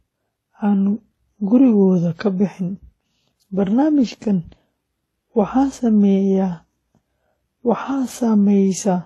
aan gurigooda ka bixin. Barnaamijkan waxaa sameysay